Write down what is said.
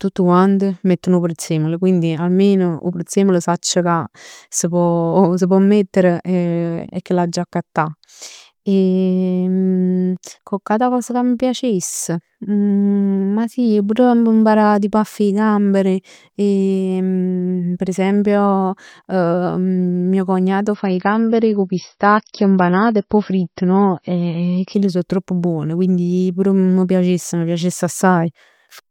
tutt quant, metteno 'o prezzemolo. Quindi almeno 'o prezzemolo sacc ca s' pò, s' pò metter e che l'aggia accattà. Coccatacos ca m' piacess? Ma sì pure a m' imparà a fa 'e gamberi, per esempio mio cognato fa i gamberi cu 'o pistacchio, impanat e poj fritt no? E chill so troppo buon, quindi pur m' piacess, m' piacess assaje.